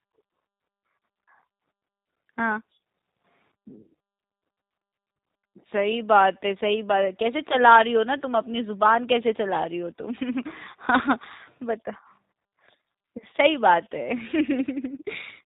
हाँ सही बात है सही बात है कैसे चला रही हो ना तुम अपनी जुबान कैसे चला रही हो तुम हाँ, सही बात है